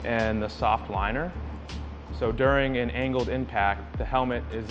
and the soft liner so during an angled impact, the helmet is